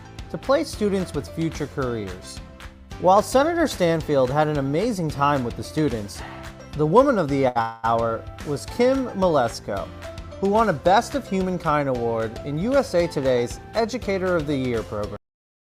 to place students with future careers. While Senator Stanfield had an amazing time with the students, the woman of the hour was Kim Mileszko, who won a Best of Humankind Award in USA Today's Educator of the Year program.